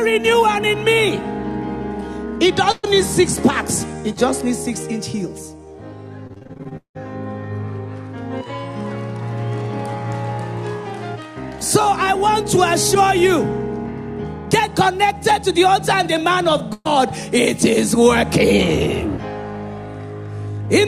in you and in me. It doesn't need six packs, it just needs six inch heels. want to assure you get connected to the altar and the man of God. It is working. In